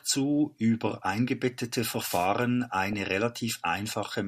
hierzu über eingebettete Verfahren eine relativ einfache